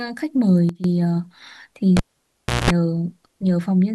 khách mời thì ờ, thì nhờ nhờ phòng nhân